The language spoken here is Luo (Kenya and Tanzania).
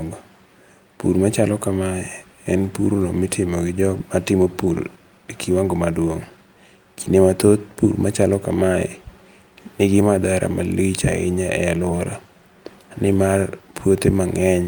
Pur machalo kamae en pur no mitimo gi jogo matimo pur e kiwango maduong'. Kinde mathoth pur machalo kamae ni gi madhara malich ahinya e aluora. Nimar puothe mang'eny